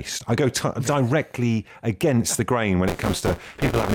I go t- directly against the grain when it comes to people having